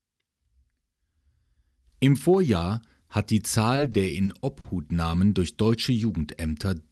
Im Vorjahr hat die Zahl der in Inobhutnahmen durch deutsche Jugendämter